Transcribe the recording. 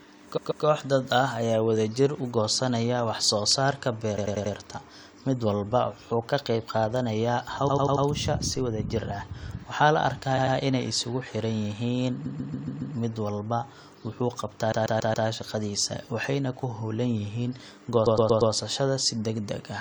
Koox dad ah ayaa wadajir u goosanaya wax soo saarka beerta, mid walba wuxuu ka qeyb qaadanayaa hawsha si wadajir ah. Waxaa la arkaa inay si isugu xiran yihiin, mid walba wuxuu qabtaa shaqadiisa, waxayna ku howlan yihiin goosashada si degdeg ah.